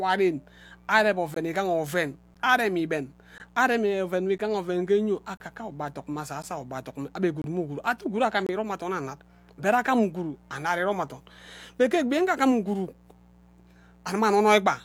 ren areb oven igaha oven arem igben arem oven igaha aven ghe enyon akaka ayo agbe adok mme asaso ayo ugbe adok mme abhe gwud mme ughuru ate ughuru agam iram athon annad but agam ughuru annad irom athon but ghe egbi ngham ughuru agim anonoi gba